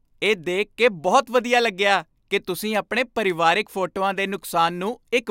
ਇਹ ਦੇਖ ਕੇ ਬਹੁਤ ਵਧੀਆ ਲੱਗਿਆ ਕਿ ਤੁਸੀਂ ਆਪਣੇ ਪਰਿਵਾਰਕ ਫੋਟੋਆਂ ਦੇ ਨੁਕਸਾਨ ਨੂੰ ਇੱਕ